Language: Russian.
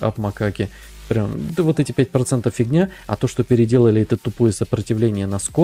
об макаки. Прям, да вот эти 5% фигня, а то, что переделали это тупое сопротивление на